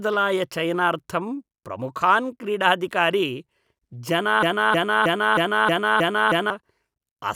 चयनार्थं प्रमुखान् क्रीडाधिकारी जनाः